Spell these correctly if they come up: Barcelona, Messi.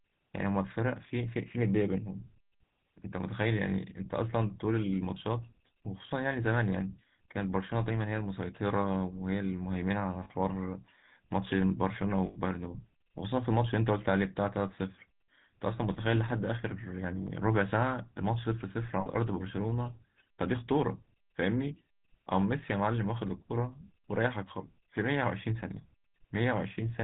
يعني هما فرق في في في نديه بينهم انت متخيل يعني انت اصلا طول الماتشات وخصوصا يعني زمان يعني كانت برشلونه دايما هي المسيطره وهي المهيمنه على حوار ماتش برشلونه وبايرن ده. وخصوصا في الماتش اللي انت قلت عليه بتاع 3-0 انت اصلا متخيل لحد اخر يعني ربع ساعه الماتش صفر صفر على ارض برشلونه فدي خطوره فاهمني او ميسي يا معلم واخد الكره وريحك خالص في 120 ثانيه 120